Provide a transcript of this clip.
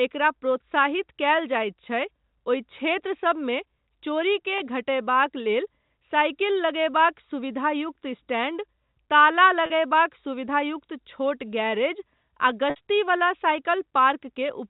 एकरा प्रोत्साहित कयल जायत छै ओहि क्षेत्र सबमे चोरीकेँ घटयबाक लेल साइकिल लगयबाक सुविधायुक्त स्टैण्ड, ताला लगयबाक सुविधायुक्त छोट गैरेज आ गश्ती वला साइकिल पार्क के